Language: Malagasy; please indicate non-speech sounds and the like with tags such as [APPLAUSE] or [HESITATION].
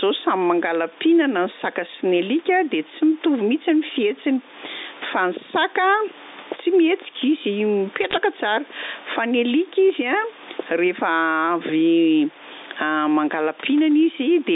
zao samy mangala-pihinana ny saka sy ny alika de tsy mitovy mihitsy ny fihetsiny. Fa ny saka, tsy mihetsika izy mipetraka tsara; fa ny alika izy a. rehefa avy [HESITATION] mangala-pihinana izy de